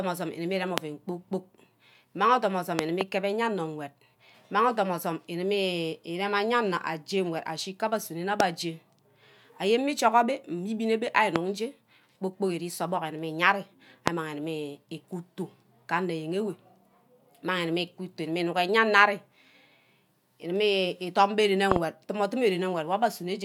osume areme ouen kpor-kpork, maha odum osume igimi kep eyea-nor ngwed, mang odum osume igimi rem eyeanor aje ngwed ashi kuba abbeh aje, ayemeh ijugubeh mmibiane beh ari nuck njo kpor-kpork igimi se obuck igimi iyeah ari amang animi iku utu ga anor yene enwe, mani gumi iku utu igimi inuck eyener enwe, igimi dwon beh ren engwed dumor-dumor ren engwed abbeh asunor